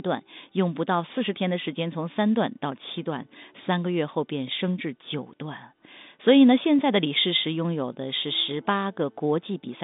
段，用不到四十天的时间从三段到七段，三个月后便升至九段。所以呢，现在的李世石拥有的是十八个国际比赛